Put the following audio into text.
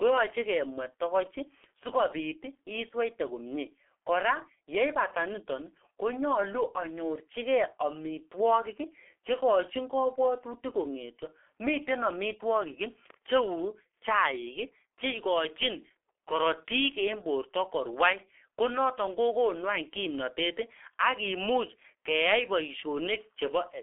koyoche kemwet tagoch ii sikopit ii isweite komye kora yeipata nitok ii konyolu anyorjigee amitwokik cheigochin kobwotutik kong'etyo miten amitwokik cheu chaik ii cheigochin korotik en borto korwai konotok kokonu any kimnotet ii akimuch keyai boishonik chepo